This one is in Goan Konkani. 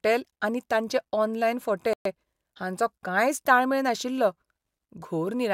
हॉटेल आनी तांचे ऑनलायन फोटे हांचो कांयच ताळमेळ नाशिल्लो. घोर निराशा!